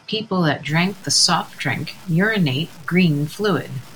people that drank the soft drink urinate green fluid.